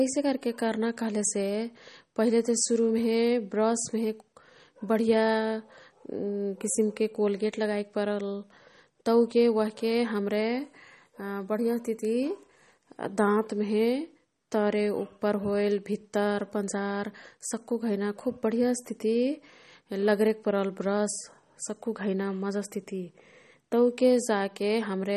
कैसेकर्के कर्ना कह्लेसे पहिलेते सुरुमे ब्रस मेहे बढिया किसिमके कोल्गेट लगाईक् परल। तौके ओह्के हाम्रे बढियस्तिती दाँतमेहे तरे उप्पर होईल भित्तर पंजार सक्कु घैना खुब बढियस्तिती लगरेक परल ब्रस सक्कु घैना मजस्तीती। तौके जाके हाम्रे